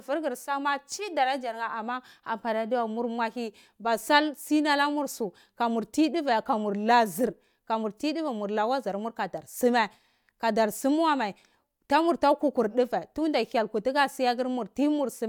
tsi dareye, nur muahi ka sal sintanamur kamur ime, da su kamur ta dua ka mul na wazarmun kada sime, simwamu damurta kukur dva hyel kutuker siyakr sime